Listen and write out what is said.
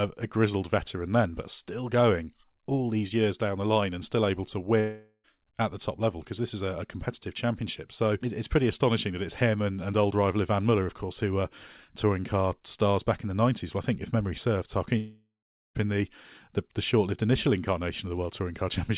a, a grizzled veteran then, but still going all these years down the line and still able to win at the top level because this is a, a competitive championship. So it, it's pretty astonishing that it's him and, and old rival Yvan Muller, of course, who were touring car stars back in the 90s. Well, I think if memory serves, Tarquini in the, the, the short lived initial incarnation of the World Touring Car Championship